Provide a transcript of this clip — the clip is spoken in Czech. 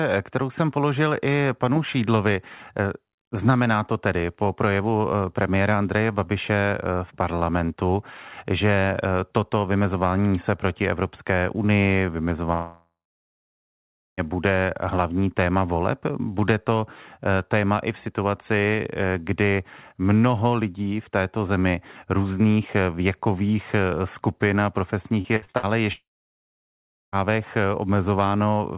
eh, kterou jsem položil i panu Šídlovi. Znamená to tedy po projevu eh, premiéra Andreje Babiše eh, v parlamentu, že eh, toto vymezování se proti Evropské unii, vymezování bude hlavní téma voleb? Bude to téma i v situaci, kdy mnoho lidí v této zemi různých věkových skupin a profesních je stále ještě právech omezováno